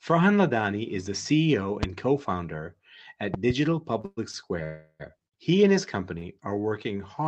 Farhaan Ladhani is the CEO and co founder at Digital Public Square. He and his company are working